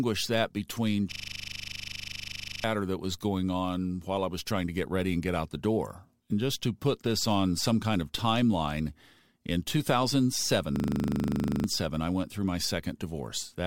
that between chatter that was going on while I was trying to get ready and get out the door? And just to put this on some kind of timeline, in 2007, 2007, I went through my second divorce. That